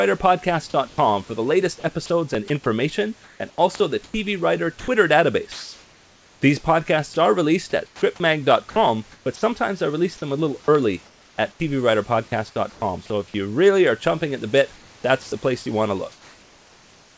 TVWriterPodcast.com for the latest episodes and information, and also the TV Writer Twitter database. These podcasts are released at scriptmag.com, but sometimes I release them a little early at tvwriterpodcast.com. So if you really are chomping at the bit, that's the place you want to look.